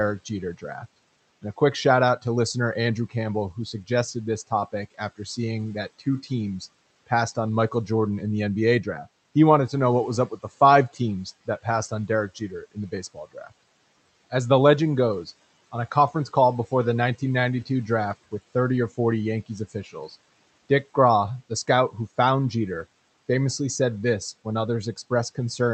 Derek Jeter draft. And a quick shout out to listener Andrew Campbell, who suggested this topic after seeing that two teams passed on Michael Jordan in the NBA draft. He wanted to know what was up with the five teams that passed on Derek Jeter in the baseball draft. As the legend goes, on a conference call before the 1992 draft with 30 or 40 Yankees officials. Dick Groch, the scout who found Jeter, famously said this when others expressed concern